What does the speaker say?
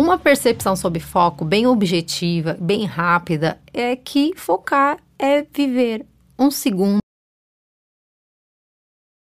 Uma percepção sobre foco bem objetiva, bem rápida, é que focar é viver um segundo